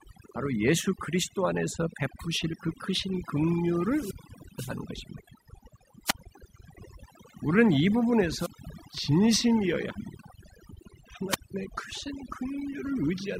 바로 예수 그리스도 안에서 베푸실 그 크신 긍휼을 것입니다. 우리는 이 부분에서 진심이어야 합니다. 하나님의 크신 긍휼을 의지하는